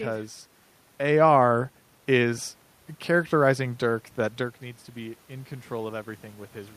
because AR is characterizing Dirk that Dirk needs to be in control of everything with his